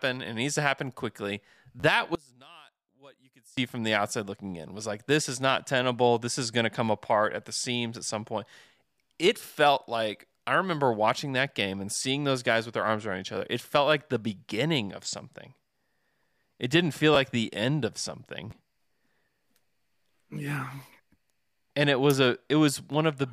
and it needs to happen quickly. That was not what you could see from the outside looking in. It was like this is not tenable. This is going to come apart at the seams at some point. It felt like I remember watching that game and seeing those guys with their arms around each other. It felt like the beginning of something. It didn't feel like the end of something. Yeah. And it was a it was one of the